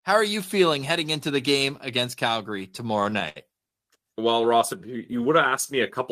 How are you feeling heading into the game against Calgary tomorrow night? Well, Ross, if you would have asked me a couple